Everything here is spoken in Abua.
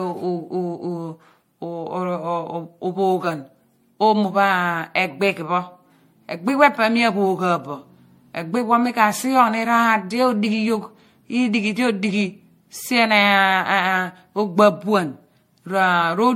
lahon upho ghan osun pho egbigh pho egbigh pho epe pho mi aphoga bo egbigh pho wi ka sighigh ni raar di odighi yogh idighi di odighi sien ogbo abuan ro